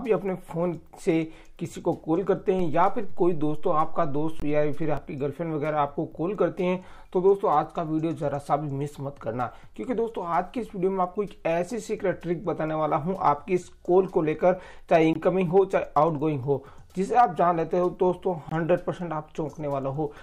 भी अपने फ़ोन से किसी को कॉल करते हैं या फिर कोई दोस्तों आपका दोस्त या फिर आपकी गर्लफ्रेंड वगैरह आपको कॉल करते हैं तो दोस्तों आज का वीडियो ज़रा सा भी मिस मत करना क्योंकि दोस्तों आज की इस वीडियो में आपको एक ऐसी सीक्रेट ट्रिक बताने वाला हूँ आपकी इस कॉल को लेकर चाहे इनकमिंग हो चाहे आउट हो जिसे आप जान लेते हो दोस्तों हंड्रेड परसेंट आप चौंकने वाला हो